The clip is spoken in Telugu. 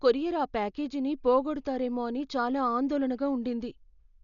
కొరియర్ ఆ ప్యాకేజీని పోగొడతారేమో అని చాలా ఆందోళనగా ఉండింది.